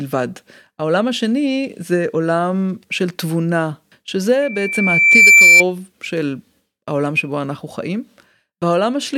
בלבד. העולם השני זה עולם של תבונה. שזה בעצם העתיד הקרוב של העולם שבו אנחנו חיים. והעולם